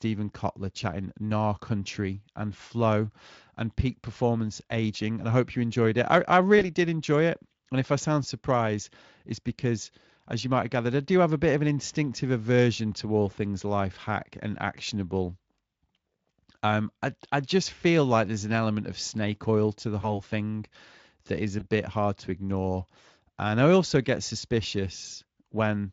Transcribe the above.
Steven Kotler chatting Gnar Country and flow and peak performance aging. And I hope you enjoyed it. I, I really did enjoy it. And if I sound surprised, it's because, as you might have gathered, I do have a bit of an instinctive aversion to all things life hack and actionable. Um, I, I just feel like there's an element of snake oil to the thing that is a bit hard to ignore. And I also get suspicious when